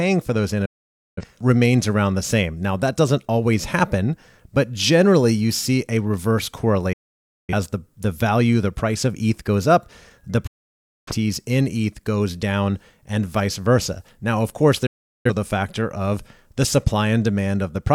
paying for those remains around the same. Now, that doesn't always happen but generally, you see a reverse correlation. as the, the value, the price of ETH goes up, the NFTs in ETH goes down and vice versa. Now, of course, there's the factor of the supply and demand of the